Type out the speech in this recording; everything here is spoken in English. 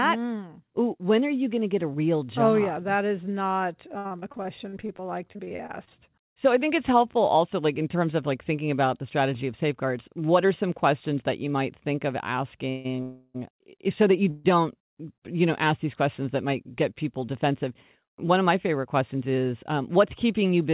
that? Mm. Ooh, when are you going to get a real job? Oh, yeah. That is not um, a question people like to be asked. So I think it's helpful also, like in terms of like thinking about the strategy of safeguards. What are some questions that you might think of asking so that you don't, you know, ask these questions that might get people defensive? One of my favorite questions is, um, "What's keeping you